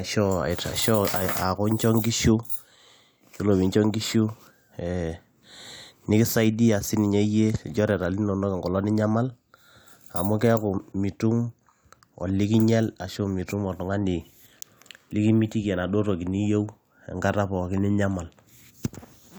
aishoo aaku incho inkishu yiolo piincho inkishu eh, nikisaidia sininye yie ilchoreta linonok enkolong ninyamal amu keeku mitum olikinyial ashu mitum oltung'ani likimitiki enaduo toki niyieu enkata pookin ninyamal.